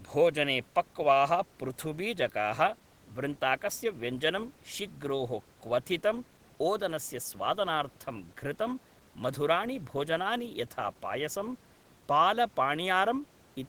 भोजने पक्वाः पृथुबीजकाः, वृन्ताकस्य व्यञ्जनं, शिग्रोः क्वथितम्, ओदनस्य स्वादनार्थं घृतं, मधुराणि भोजनानि यथा पायसं, पालपणियारम्